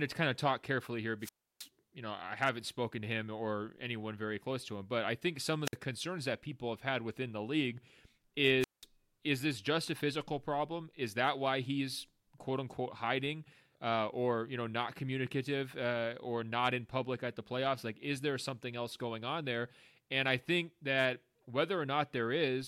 to kind of talk carefully here you know I haven't spoken to him or anyone very close to him, but I think some of concerns that people have had within the league is is this just a physical problem? Is that why he's quote unquote hiding? Uh, or you know not communicative uh, or not in public at the playoffs like is there something else going on there and i think that whether or not there is